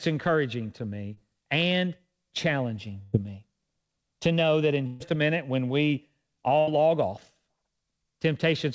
encouraging to me and challenging to me to know that in just a minute, when we all log off, temptation's